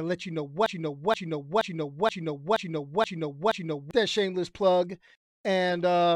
of let you know what's that shameless plug and uh,